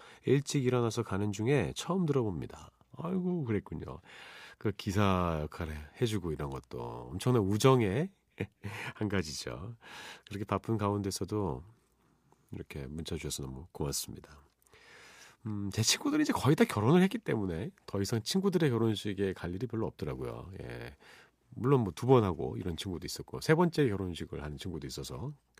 일찍 일어나서 가는 중에 처음 들어봅니다. 아이고, 그랬군요. 그 기사 역할을 해주고 이런 것도 엄청난 우정의 한 가지죠. 그렇게 바쁜 가운데서도 이렇게 문자 주셔서 너무 고맙습니다. 음, 제 친구들이 이제 거의 다 결혼을 했기 때문에 더 이상 친구들의 결혼식에 갈 일이 별로 없더라고요. 예. 물론 뭐 두 번 하고 이런 친구도 있었고 세 번째 결혼식을 하는 친구도 있어서